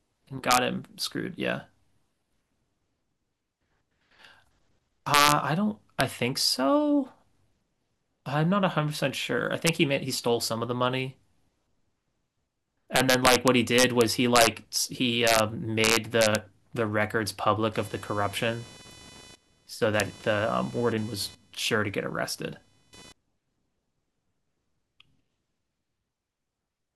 and got him screwed. Yeah. Uh, I don't I think so. I'm not 100% sure. I think he meant he stole some of the money. And then like what he did was he like he um made the the records public of the corruption so that the um, warden was sure to get arrested.